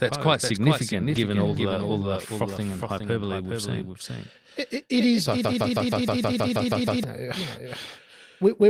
proposed. That's quite significant, given yeah. all the all the frothing and hyperbole we've seen. it, it is, I know. We,